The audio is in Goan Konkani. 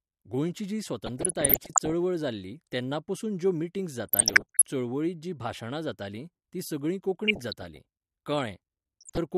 गोंयची जी स्वतंत्रतायेची चळवळ जाल्ली तेन्ना पसून ज्यो मिटींग्स जाताल्यो, चळवळींत जी भाशणां जातालीं, तीं सगळीं कोंकणींत जातालीं. कळ्ळें ! तर